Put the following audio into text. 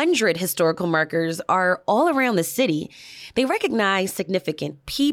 historical markers are all around the city. They recognize significant